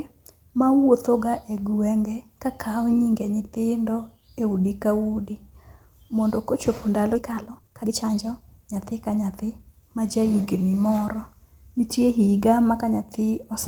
mawuothoga e gwenge ka kawo nyinge nyithindo e udi ka udi mondo kochopo ndalo gikalo ka gichanjo nyathi ka nyathi ma jahigni moro. Nitie higa ma ka nyathi